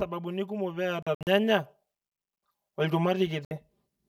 sababuni kumok peeta rnyanya olchumati kiti.